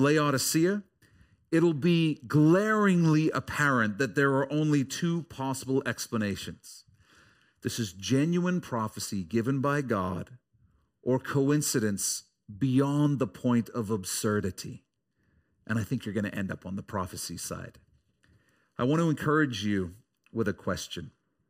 Laodicea, it'll be glaringly apparent that there are only two possible explanations. This is genuine prophecy given by God or coincidence beyond the point of absurdity. And I think you're going to end up on the prophecy side. I want to encourage you with a question